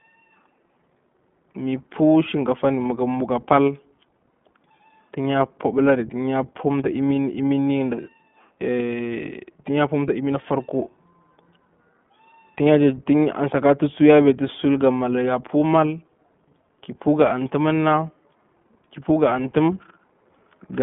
mi pu shankafani mata bwa a pal ta ya puɓelari lmi an da a'a tan ya pumta imi ni na farko, to an sakato ya betu sul ya pul mal, ki pu ga atam manga, ga antam